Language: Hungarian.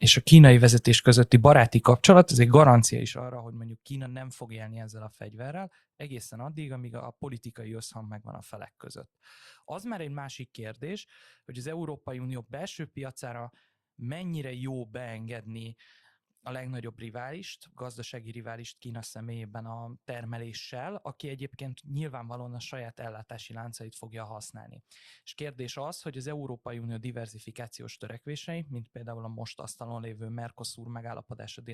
és a kínai vezetés közötti baráti kapcsolat, ez egy garancia is arra, hogy mondjuk Kína nem fog élni ezzel a fegyverrel, egészen addig, amíg a politikai összhang megvan a felek között. Az már egy másik kérdés, hogy az Európai Unió belső piacára mennyire jó beengedni a legnagyobb riválist, gazdasági riválist Kína személyében a termeléssel, aki egyébként nyilvánvalóan a saját ellátási láncait fogja használni. És kérdés az, hogy az Európai Unió diversifikációs törekvései, mint például a most asztalon lévő Mercosur megállapodás a